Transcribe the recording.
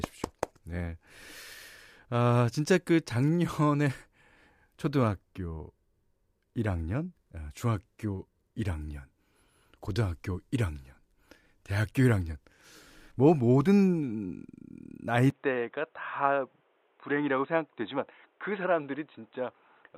힘내십시오. 네. 아, 진짜 그 작년에 초등학교 1학년, 아, 중학교 1학년, 고등학교 1학년, 대학교 1학년, 뭐 모든 나이대가 다 불행이라고 생각되지만 그 사람들이 진짜